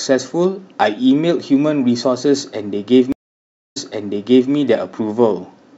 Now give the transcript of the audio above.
successful I emailed human resources and they gave me their approval